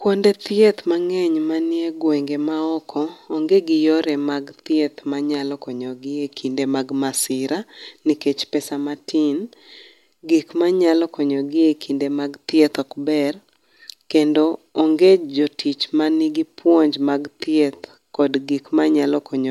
Kuonde thieth mang'eny manie gwenge maoko, onge gi yore mag thieth manyalo konyogi ekinde mag masira, nikech pesa matin. Gik manyalo konyogi ekinde mag thieth okber , kendo onge jotich manigi puonj mag thieth, kod gik manyalo